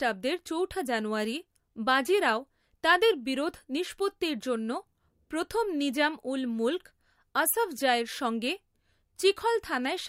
খ্রিষ্টাব্দের চৌঠা জানুয়ারি বাজিরাও তাদের বিরোধ নিষ্পত্তির জন্য প্রথম নিজাম উল মুল্ক আসফ জাহ এর সঙ্গে চিখলথানায়